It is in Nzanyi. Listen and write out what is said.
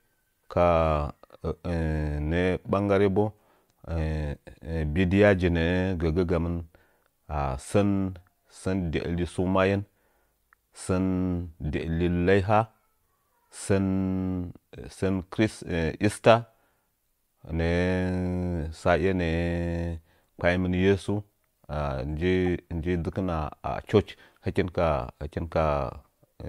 kaa nə'ə ɓangare bo bidiyaji gəgəgamɨn are sən sə deli su mayen sən deli laihe sən sən chris esther nə'ə saye kpa'imɨn yeso are nji dzɨkina church hɨkin ka hɨkin ka